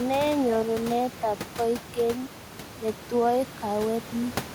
Ne nyorunetab koikeny netwoe kaweet ni